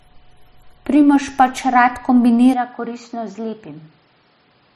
Primož pač rad kombinira koristno z lepim.